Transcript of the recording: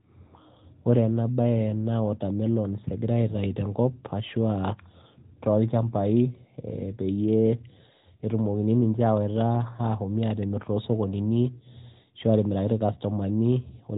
bayee naa watermelon agirae aitayuu tenkop ashua tolchambai peyiee epuoi amirr too sokonini ashua atimirakii irkastomani netii